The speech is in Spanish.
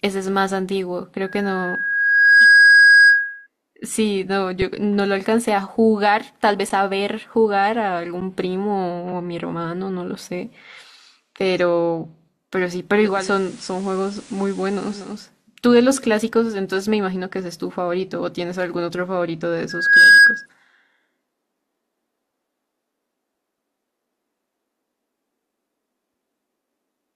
ese es más antiguo. Creo que no. Sí, no, yo no lo alcancé a jugar, tal vez a ver jugar a algún primo o a mi hermano, no lo sé. Pero, pero sí, pero igual son, son juegos muy buenos. Tú de los clásicos, entonces me imagino que ese es tu favorito o tienes algún otro favorito de esos clásicos.